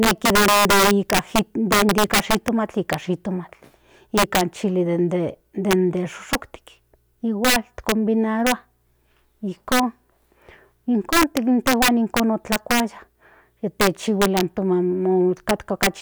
neki den de shitomatl pus shitomatl nika chili den de shushuktik igual conbinaru ijkon otlakuaya otekchihua no maman kuak katka okchi